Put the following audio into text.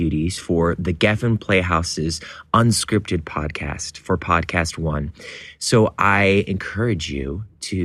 duties for the Geffen Playhouse's unscripted podcast for Podcast One. So I encourage you